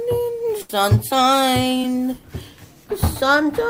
sunshine.